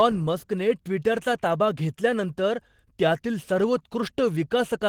मस्कने ट्विटरचा ताबा घेतल्यानंतर त्यातील सर्वोत्कृष्ट विकासकांना